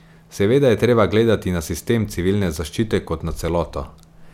Seveda je treba gledati na sistem civilne zaščite kot na celoto.